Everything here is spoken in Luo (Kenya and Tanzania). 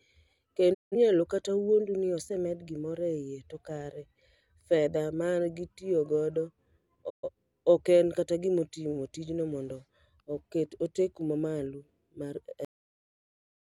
Kendo inyalo kata wuondu ni osemed gimoro e iye, to kare fedha man gitiyo godo ok en kata gimo timo tijno mondo oket oteku ma malo mar